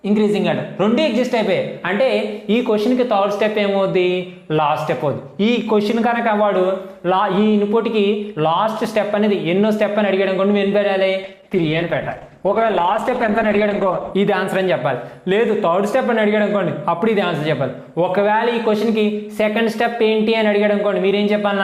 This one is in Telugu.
ఇంక్రీజింగ్ అండ్ రెండు ఎగ్జిస్ట్ అయిపోయాయి అంటే ఈ క్వశ్చన్కి థర్డ్ స్టెప్ ఏమవుద్ది లాస్ట్ స్టెప్ అవుద్ది ఈ క్వశ్చన్ కనుక వాడు లా ఈ ఇన్పుట్కి లాస్ట్ స్టెప్ అనేది ఎన్నో స్టెప్ అని అడిగాడు అనుకో నువ్వు ఎన్ని పెట్టాలి త్రీ అని పెట్టాలి ఒకవేళ లాస్ట్ స్టెప్ ఎంత అని అడిగాడు అనుకో ఇది ఆన్సర్ అని చెప్పాలి లేదు థర్డ్ స్టెప్ అని అడిగాడు అనుకోండి అప్పుడు ఇది ఆన్సర్ చెప్పాలి ఒకవేళ ఈ క్వశ్చన్కి సెకండ్ స్టెప్ ఏంటి అని అడిగాడు అనుకోండి మీరేం చెప్పాలి